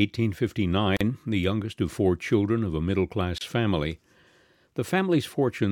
1859, the youngest of four children of a middle class family. The family's fortunes